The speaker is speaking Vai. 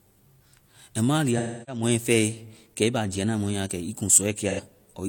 ma a lia mɔɛ fɛe kɛ i bɛ a jia na mɔɛ ya kɛ i kuŋ sɔɛ kɛa ɔɔ